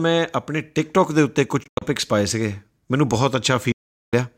ਮੈਂ ਆਪਣੇ ਟਿਕਟੌਕ ਦੇ ਉੱਤੇ ਕੁਝ ਟੌਪਿਕਸ ਪਾਏ ਸੀਗੇ ਮੈਨੂੰ ਬਹੁਤ ਅੱਛਾ ਫੀਡਬੈਕ ਮਿਲਿਆ